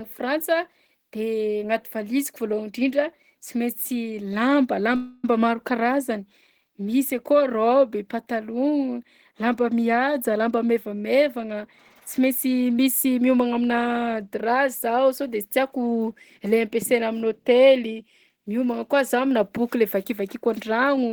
Frantsa de agnaty valiziko voalohany ndrindra tsy maintsy lamba lamba maro karazany, misy akao raoby, patalogno, lamba mihaja, lamba maivamaivagna, tsy maintsy misy miomagna aminà drap zaho sao de tsy tiako lay ampiasaina amin'ny hôtely, miomagna koa zaho aminà boky le vakivakiako an-dragno,